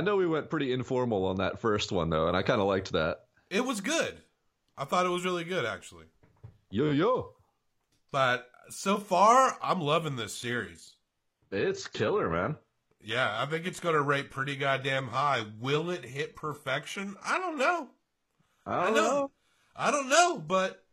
know we went pretty informal on that first one though, and I kind of liked that. It was good. I thought it was really good actually. Yo yo. But so far, I'm loving this series. It's killer, man. Yeah, I think it's going to rate pretty goddamn high. Will it hit perfection? I don't know. I don't I know, know. I don't know, but